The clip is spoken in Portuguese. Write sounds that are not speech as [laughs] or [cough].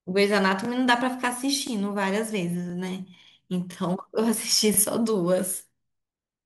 O Grey's Anatomy não dá pra ficar assistindo várias vezes, né? Então, [laughs] eu assisti só duas.